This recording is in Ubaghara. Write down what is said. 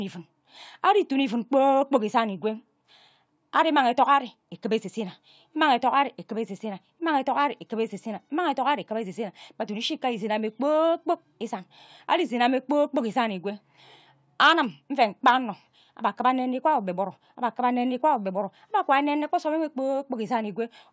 ivun ari itu. Ivun kpor kpok isan ikwe ari ignang ethok ari ikiba ise sana iman ethok ari ikiba ese sena imang ethok ari ikiba ose sena imang ethok ari ikiba ese sena aba duduk shi gha ivun amen kpor kpok isan ari isena mme kpor kpok isan ikwe anim iven ikpa anno abhe akiba nne nne ikueni ogbe igburu aba akiba nne nne ikumi ogbe igburu aba akawai nene ogbe igburu abe ekweri nne nne ikpa ozom inwe kpor kpok isan ikwe